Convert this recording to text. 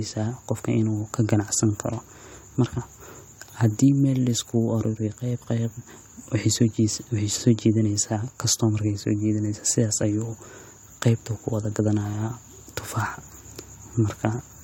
dadka ayeey soo jidaneysa